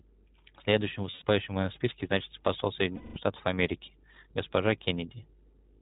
Следующим выступающим в моем списке значится посол Соединенных Штатов Америки госпожа Кеннеди.